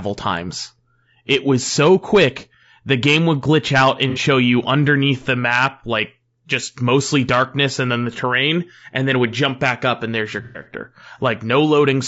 times. It was so quick. The game would glitch out and show you underneath the map, like just mostly darkness and then the terrain, and then it would jump back up and there's your character. Like no loading